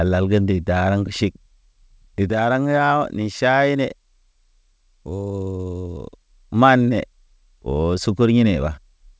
halal ge nde daraŋ ʃig, ge daraŋ yaw ne ʃayne. O mane, o sukur ɲine ɓa,